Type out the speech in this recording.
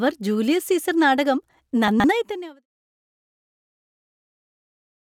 അവർ Julius Caesar നാടകം നന്നായി തന്നെ അവതരിപ്പിച്ചു. ആദ്യം മുതൽ അവസാനം വരെ